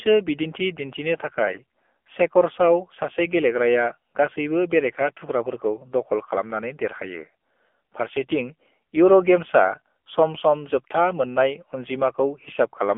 बिदिन्थि दिन्थिनो थाखाय: चेकर्साव, सासे गेलेग्राया गासैबो बेरेखा थुख्राफोरखौ दख'ल खालामनानै देरहायो, फारसेथिं यूर'गेम्सा सम सम जोबथा मोन्नाय अनजिमाखौ हिसाब